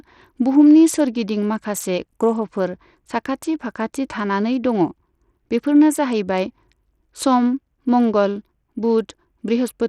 बुहुमनि सोरगिदिं माखासे ग्रह'फोर साखाथि फाखाथि थानानै दङ। बेफोरनो जाहैबाय सम, मंगल, बुध, बृहस्पति,